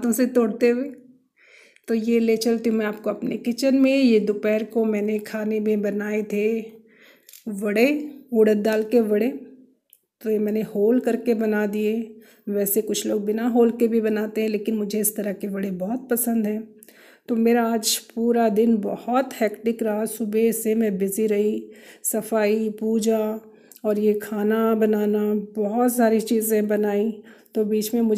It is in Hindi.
से तोड़ते हुए तो ये ले चलती हूँ मैं आपको अपने किचन में ये दोपहर को मैंने खाने में बनाए थे वड़े उड़द दाल के वड़े तो ये मैंने होल करके बना दिए वैसे कुछ लोग बिना होल के भी बनाते हैं लेकिन मुझे इस तरह के वड़े बहुत पसंद हैं तो मेरा आज पूरा दिन बहुत हेक्टिक रहा सुबह से मैं बिज़ी रही सफाई पूजा और ये खाना बनाना बहुत सारी चीज़ें बनाई तो बीच में मुझे